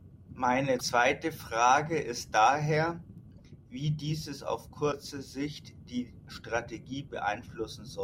Meine zweite Frage ist daher, wie dieses auf kurze Sicht die Strategie beeinflussen soll.